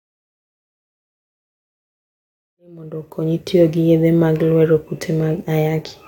Inyalo dhi ir laktar molony e weche mag le mondo okonyi tiyo gi yedhe mag lwero kute mag ayaki.